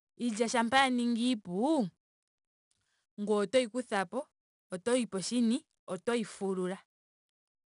iilya shampa ya ningi iipu. ngoye otoyi kuthapo. otoyi poshini. otoyi fulula.